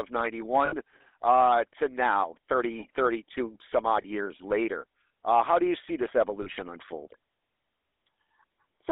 of 91 uh, to now, 30, 32 some odd years later? Uh, how do you see this evolution unfolding? So,